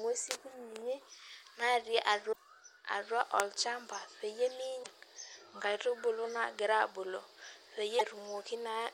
nguesi kutitik natii atua olchamba peyie minyal nkaitubulu nagira abulu peyievetumoki naa